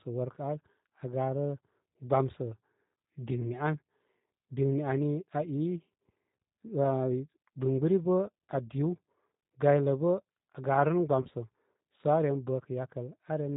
wor ar, aa garə gbamsə diŋne ani aa iy, gbɨmgbɨri bə' aa diw, gaylə bə aa garunu gbamsə so aa ren bə kə' yakəl, aa ren